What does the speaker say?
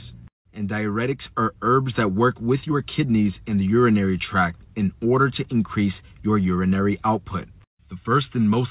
And diuretics are herbs that work with your kidneys and the urinary tract in order to increase your urinary output. The first and most